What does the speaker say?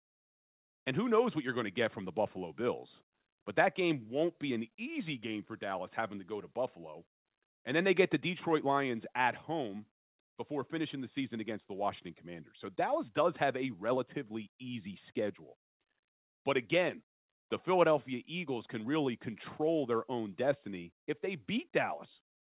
And who knows what you're going to get from the Buffalo Bills. But that game won't be an easy game for Dallas having to go to Buffalo. And then they get the Detroit Lions at home before finishing the season against the Washington Commanders. So Dallas does have a relatively easy schedule. But again, the Philadelphia Eagles can really control their own destiny if they beat Dallas.